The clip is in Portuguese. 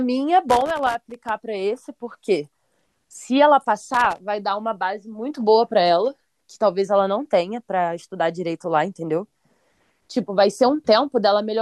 mim é bom ela aplicar pra esse, porque se ela passar, vai dar uma base muito boa pra ela, que talvez ela não tenha pra estudar direito lá, entendeu? Tipo, vai ser um tempo dela melhorar